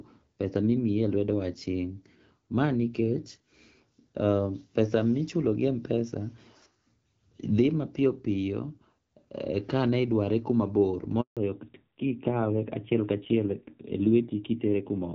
pesa ma imiyi e lwedo aching' pesa ma ichulo gi Mpesa thi ma piyo piyo ka ni dware kumabor moloyo kikawe kachiel kachiel e lweti kitere kumoro